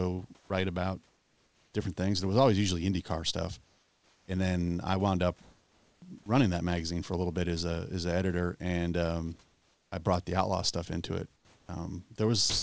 go write about different things. It was always usually IndyCar stuff, and then I wound up running that magazine for a little bit as a as an editor, and um, I brought the outlaw stuff into it. Um, there was